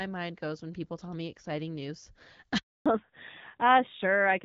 mind goes when people tell me exciting news. uh, sure, I